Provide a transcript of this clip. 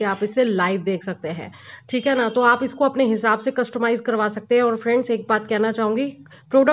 आप इसे लाइव देख सकते हैं ठीक है ना तो आप इसको अपने हिसाब से कस्टमाइज़ करवा सकते हैं और फ्रेंड्स एक बात कहना चाहूँगी प्रोडक्ट